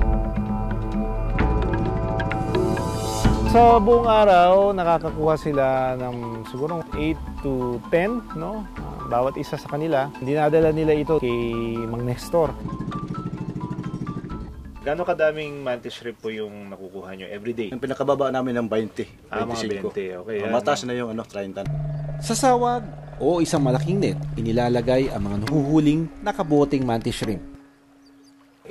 Sa buong araw, nakakakuha sila ng siguro 8 to 10, no? Ah, bawat isa sa kanila. Dinadala nila ito kay Mang Nestor. Gano'ng kadaming mantis shrimp po yung nakukuha nyo everyday? Yung pinakababa namin ng 20. Ah, mga 20. Okay. Ang ah, mataas na yung ano, 30. Sa sawag o isang malaking net, inilalagay ang mga nahuhuling nakaboting mantis shrimp.